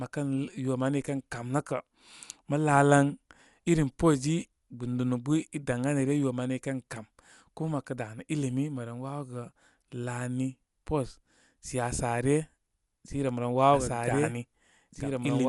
Məkə, ywo mane ikən kam nə kə, mə laalan irim postɨzi gbɨndunu gbɨ i daŋ ani ryə ywo i kən kam, ko mə kə dá na ilimi məren wawoyə laani post siyasa ryə, sə i rem ren wawogə gani, gam ilmi